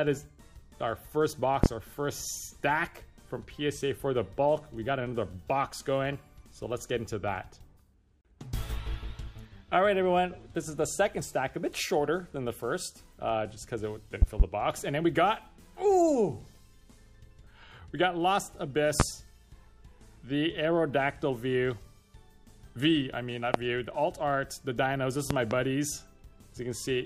that is our first box, our first stack from PSA for the bulk. We got another box going. So let's get into that. All right, everyone, this is the second stack, a bit shorter than the first, uh, just because it didn't fill the box. And then we got, ooh, we got Lost Abyss, the Aerodactyl view, V, I mean, not view, the alt art, the dinos. This is my buddies. As you can see,